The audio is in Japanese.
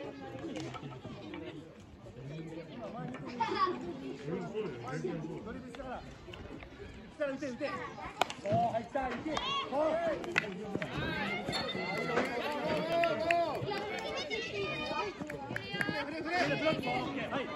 Oh, I